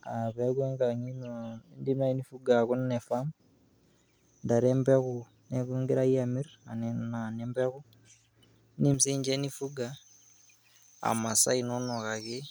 indim nai peeku enkang' ino, indim nai nifugaa aaku ine farm, ntare e mpeku neeku ing'ira iyie amir enaa ine mpeku. Indim siinje nifuga aa masaa inonok ake,